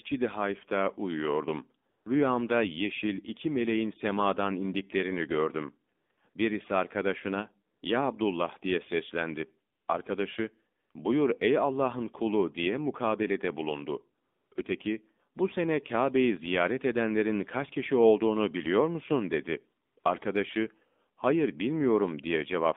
Haif'ta uyuyordum. Rüyamda yeşil iki meleğin semadan indiklerini gördüm. Birisi arkadaşına, ''Ya Abdullah'' diye seslendi. Arkadaşı, ''Buyur ey Allah'ın kulu'' diye mukabelede bulundu. Öteki, ''Bu sene Kabe'yi ziyaret edenlerin kaç kişi olduğunu biliyor musun?'' dedi. Arkadaşı, hayır bilmiyorum diye cevap